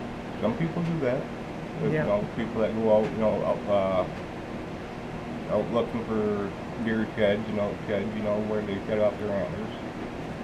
Some people do that. There's, yep. you know, people that go out, you know, out, uh, out looking for deer sheds and elk sheds, you know, where they set off their antlers.